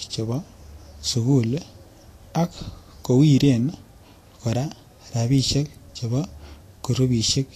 chebo sukul ak kowiren kora rabishek chebo kurubishek